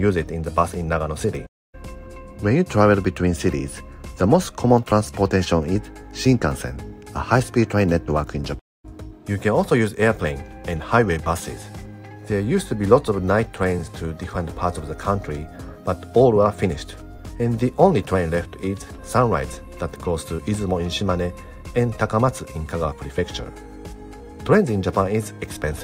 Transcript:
use it in the bus in Nagano City. When you travel between cities, the most common transportation is Shinkansen, a high-speed train network in Japan. You can also use airplane and highway buses. There used to be lots of night trains to different parts of the country, but all were finished. And the only train left is Sunrise that goes to Izumo in Shimane and Takamatsu in Kagawa Prefecture. Trains in Japan is expensive,